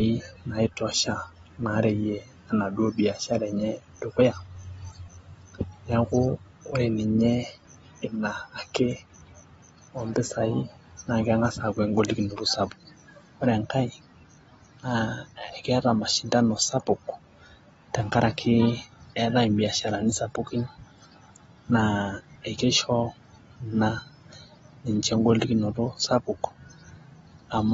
naitosha naareyie. enaduoo biashara enye dukuya. neeku ore ninye Ina, ake oompisai naa keng'as aaku egolikinoto sapuk. ore enkae, naa keeta mashindano sapuk. tenkaraki meetae ibiasharani sapukin. naa ekeisho na ninche egolikinoto sapuk amu